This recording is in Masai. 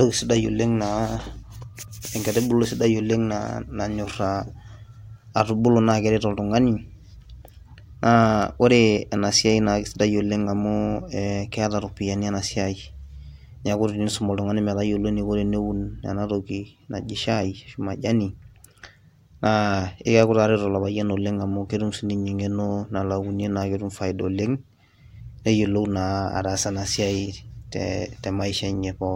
entoki sidai oleng. enkaitubului sidai oleng' naa nanyora atubuli naa keret oltungani, naa ore ena siia naa kisidai oleng amu ee keeta ropiyiani ena siai, niaku tinisum oltungani eniko metayiolo eneiko teneun, ena toki naji shai ashu majani, naa keeku itareto ilo payian oleng amu ketum sii ninye engeno, nalo auniie naa peetum faida oleng',neyiolou naa ataasa ena siai te maisha enye